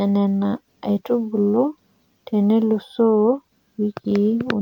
nena aitubulu tenelusoo wikii